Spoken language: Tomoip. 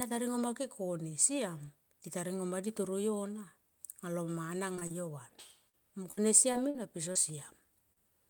ta ringo ma ke kone siam tita ringo madi toro yo na alo mana nga yo vana munkone siam ena pe so siam